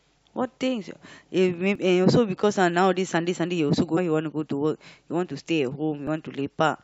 what things eh and you and also because nowadays Sundays Sundays you also go you won't go to work you want to stay at home you want to lepak